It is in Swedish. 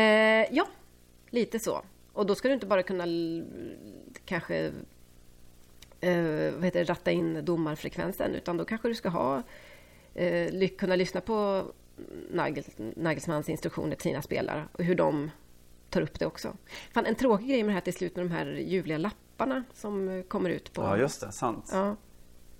ja, Lite så. Och då ska du inte bara kunna kanske eh, vad heter det, ratta in domarfrekvensen, utan då kanske du ska ha, eh, kunna lyssna på Nagel, Nagelsmans instruktioner till sina spelare och hur de tar upp det också. Fan, en tråkig grej med det här till slut med de här ljuvliga lapparna som eh, kommer ut på... Ja, just det, sant. Ja.